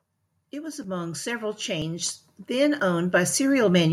It was among several chains then owned by cereal